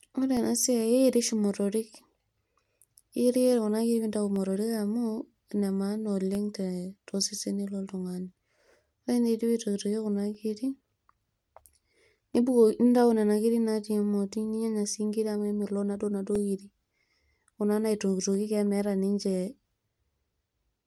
ore ena siai naa keyoeri oshi motorik, naa inemaana oleng tosesen loltungani, ore ninye pee itokitokieki kuna kirik, nintaau nena kirik naatii emoti amu kemelook naaduo nena kirik natii emoti. kuna naitokitokieki. amu meeta ninche,